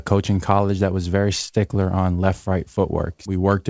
coach in college that was very stickler on left right footwork. We worked